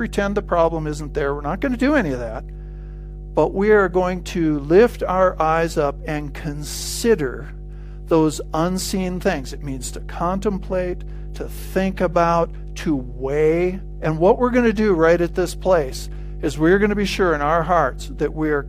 pretend the problem isn't there, we're not going to do any of that, but we are going to lift our eyes up and consider those unseen things. It means to contemplate, to think about, to weigh. And what we're going to do right at this place is we're going to be sure in our hearts that we are